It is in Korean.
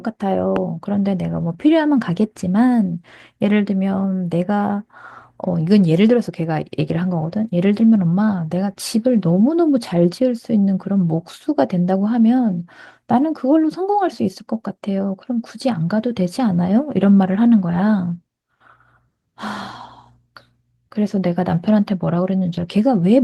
같아요. 그런데 내가 뭐 필요하면 가겠지만 예를 들면 내가 어, 이건 예를 들어서 걔가 얘기를 한 거거든. 예를 들면, 엄마, 내가 집을 너무너무 잘 지을 수 있는 그런 목수가 된다고 하면 나는 그걸로 성공할 수 있을 것 같아요. 그럼 굳이 안 가도 되지 않아요? 이런 말을 하는 거야. 하, 그래서 내가 남편한테 뭐라 그랬는지, 알아? 걔가 왜